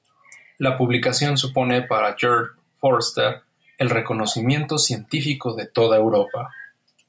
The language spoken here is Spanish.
La publicación supone para Georg Forster el reconocimiento científico de toda Europa.